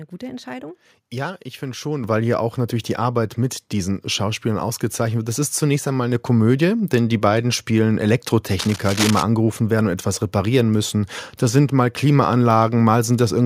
Eine gute Entscheidung? Ja, ich finde schon, weil hier auch natürlich die Arbeit mit diesen Schauspielern ausgezeichnet wird. Das ist zunächst einmal eine Komödie, denn die beiden spielen Elektrotechniker, die immer angerufen werden und etwas reparieren müssen. Das sind mal Klimaanlagen, mal sind das